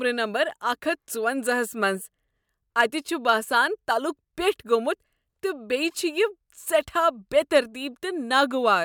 number اکھ ہتھ ژۄونزاہَس منٛز، اتہ چھ باسان تَلکُ پیٹھ گوٚمت تہٕ بیٚیہ چھ یہ سیٹھاہ بے ترتیب تہ ناگوار